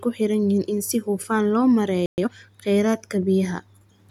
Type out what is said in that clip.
ku xidhan yihiin in si hufan loo maareeyo khayraadka biyaha.